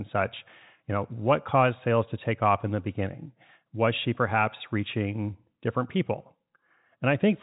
and such. You know, what caused sales to take off in the beginning? Was she perhaps reaching different people? And I think